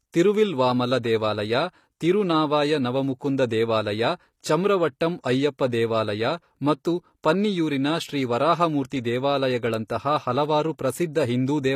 ತಿರುವಿಲ್ವಾಮಲ ದೇವಾಲಯ, ತಿರುನಾವಾಯ ನವಮುಕುಂದ ದೇವಾಲಯ, ಚಮ್ರವಟ್ಟಂ ಅಯ್ಯಪ್ಪ ದೇವಾಲಯ, ಮತ್ತು ಪನ್ನಿಯೂರಿನ ಶ್ರೀ ವರಾಹಮೂರ್ತಿ ದೇವಾಲಯಗಳಂತಹ ಹಲವಾರು ಪ್ರಸಿದ್ಧ ಹಿಂದೂ